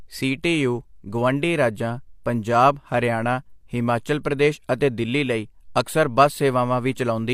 CTU. ਗੁਆਂਢੀ ਰਾਜਾਂ ਪੰਜਾਬ, ਹਰਿਆਣਾ, ਹਿਮਾਚਲ ਪ੍ਰਦੇਸ਼ ਅਤੇ ਦਿੱਲੀ ਲਈ ਅਕਸਰ ਬੱਸ ਸੇਵਾਵਾਂ ਵੀ ਚਲਾਉਂਦੀ